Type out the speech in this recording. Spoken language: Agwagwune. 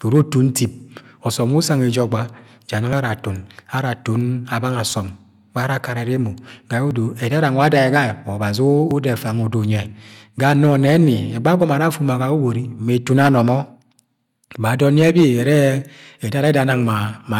uru utun tip, ọsom we usang eje ọgba ja nang ara atun. Ara atun abanga asọm barọ akararẹ emo. Ga yẹ odo eda da nwẹ ada jẹ gange wa ọbazi uda ẹfa nwẹ jẹ uda unyi yẹ Ga nọ nẹni, ẹgbẹshẹ ma itun anọmọ ma adọn yẹ ẹbi ere e̱dada eda nana ma, ma